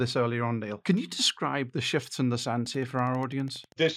this earlier on, Neil. Can you describe the shifts in the sands here for our audience? This